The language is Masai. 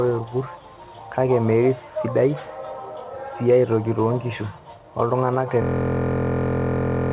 irkurt kake mee sidai sii aitoki toonkishu, oltung'ank tenebo